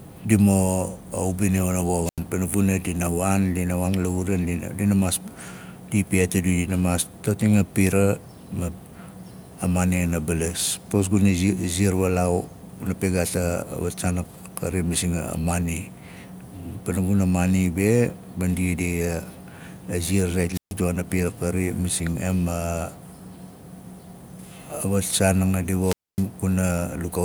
di mo- a ubina i wana woxing pana vuna dina waan dina waan la uran diua diua maas di i piyaat a du dina maas totinga pira mak a- a maani ana balas. Pos guna iziar iziar walaau guna pe gaat a- a wat saan a kari ndi dia- a ziar zaait butuaana pira kari masing em a- a wat saanang di a kuna lugaaut